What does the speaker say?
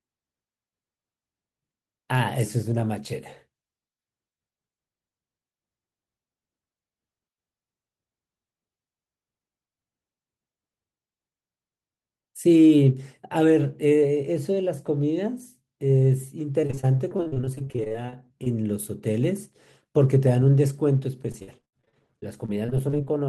Ah, eso es una machera. Sí, a ver, eh, eso de las comidas es interesante cuando uno se queda en los hoteles porque te dan un descuento especial. Las comidas no son